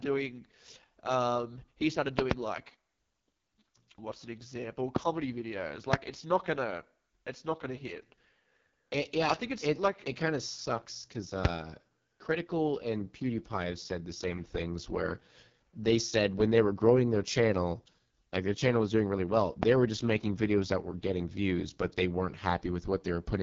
doing, um, he started doing like what's an example? Comedy videos. Like it's not gonna it's not gonna hit. It, eh, yeah, I think it's it, like it kind of sucks because uh, Critical and PewDiePie have said the same things where they said when they were growing their channel, like their channel was doing really well, they were just making videos that were getting views, but they weren't happy with what they were putting